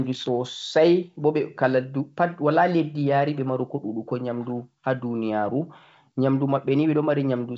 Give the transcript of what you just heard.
sosai wala leddi ya'riɓe ɗu'ɗugo nyamdu ha duniyaru, nyamdu maɓɓe ni ɓe ɗo mari nyamdu